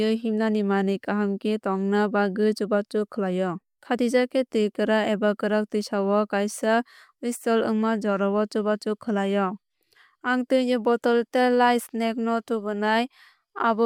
himnani manwi kaham khe tongna bagwi chubachu khlaio. Khatijak khe twi kwrak eba kwrak twisao kaisa whistle wngma jorao chubachu khlaio. Ang twi ni bottle tei light snacks no tubunai abo